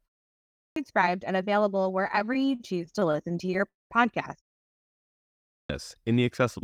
transcribed and available wherever you choose to listen to your podcasts. us in the Accessible